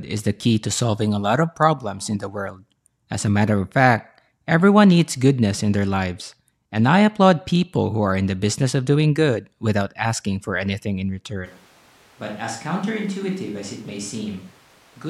is the key to solving a lot of problems in the world. As a matter of fact, everyone needs goodness in their lives, and I applaud people who are in the business of doing good without asking for anything in return. But as counterintuitive as it may seem, good